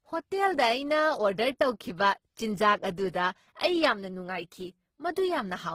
ꯍꯣꯇꯦꯜꯗ ꯑꯩꯅ ꯑꯣꯔꯗꯔ ꯇꯧꯈꯤꯕ ꯆꯤꯟꯖꯥꯛ ꯑꯗꯨꯗ ꯑꯩ ꯌꯥꯝꯅ ꯅꯨꯡꯉꯥꯏꯈꯤ꯫ ꯃꯗꯨ ꯌꯥꯝꯅ